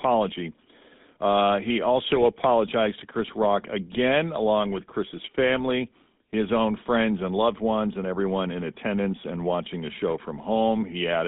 apology. Uh, he also apologized to Chris Rock again, along with Chris's family his own friends and loved ones and everyone in attendance and watching the show from home. He added,